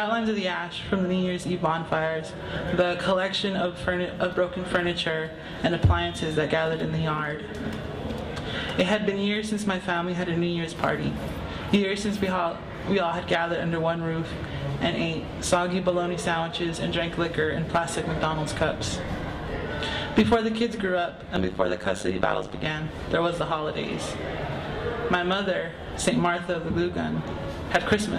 outlines of the ash from the New Year's Eve bonfires, the collection of, of broken furniture and appliances that gathered in the yard, it had been years since my family had a New Year's party, years since we all, we all had gathered under one roof and ate soggy bologna sandwiches and drank liquor in plastic McDonald's cups. Before the kids grew up and before the custody battles began, there was the holidays. My mother, St. Martha of the Glue Gun, had Christmas,